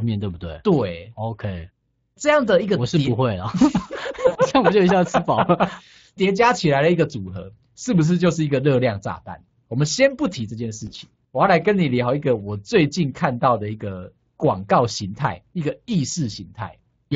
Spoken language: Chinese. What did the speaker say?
面对不对？对，OK，这样的一个我是不会了，这样我就一下吃饱了。叠加起来的一个组合，是不是就是一个热量炸弹？我们先不提这件事情，我要来跟你聊一个我最近看到的一个广告形态，一个意识形态，